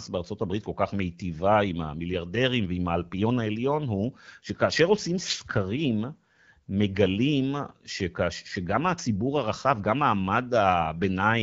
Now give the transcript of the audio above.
בארצות הברית כל כך מיטיבה עם המיליארדרים ועם האלפיון העליון הוא, שכאשר עושים סקרים, מגלים שכש, שגם הציבור הרחב, גם מעמד הביניים